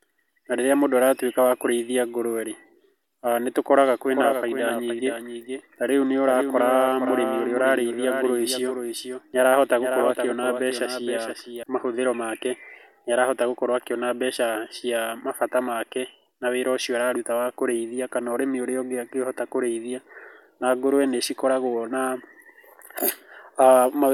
na rĩrĩa mũndũ aratuĩka wa kũrĩithia ngũrũwe rĩ, nĩ tũkoraga kwĩ na bainda nyingĩ, ta rĩu nĩ ũrakora mũrĩmi ũrĩa ũrarĩithia ngũrũwe icio, nĩ arahota gũkorwo akĩona mbeca cia mahũthĩro make, nĩ arahota gũkorwo akĩona mbeca cia mabata make na wĩra ũcio araruta wa kũrĩithia, kana ũrĩmi ũrĩa ũngĩ angĩhota kũrĩithia. Na ngũrũwe nĩ cikoragwo na aah mawĩra